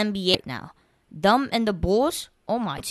NBA right now. Them and the Bulls. Oh my